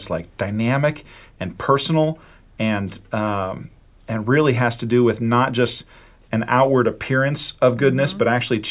like dynamic and personal, and um, and really has to do with not just an outward appearance of goodness, mm-hmm. but actually